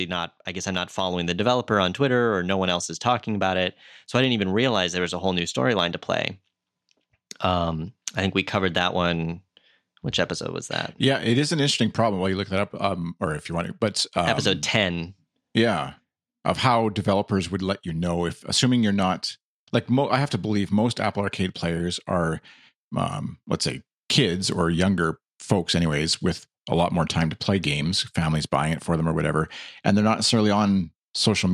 not. I guess I'm not following the developer on Twitter or no one else is talking about it, so I didn't even realize there was a whole new storyline to play. Um, I think we covered that one which episode was that? Yeah, it is an interesting problem. While you look that up, um, or if you want to, but um, episode ten. Yeah, of how developers would let you know if, assuming you're not like, mo- I have to believe most Apple Arcade players are, um, let's say, kids or younger folks, anyways, with a lot more time to play games, families buying it for them or whatever, and they're not necessarily on social